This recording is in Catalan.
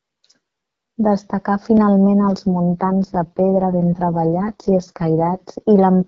Destacar finalment els muntants de pedra ben treballats i escairats i